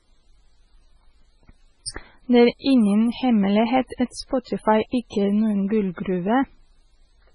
- Det er ingen hemmelighet at Spotify ikke er noen gullgruve.